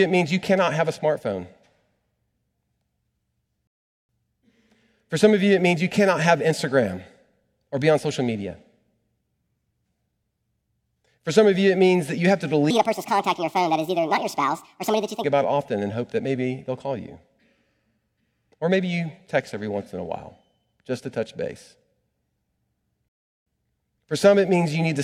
it means you cannot have a smartphone. For some of you, it means you cannot have Instagram or be on social media. For some of you, it means that you have to delete a person's contact in your phone that is either not your spouse or somebody that you think about often and hope that maybe they'll call you. Or maybe you text every once in a while just to touch base. For some, it means you need to